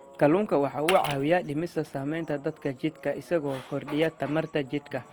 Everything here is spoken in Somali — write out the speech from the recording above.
Kalluunku waxa uu caawiyaa dhimista saamaynta daalka jidhka isaga oo kordhiya tamarta jidhka.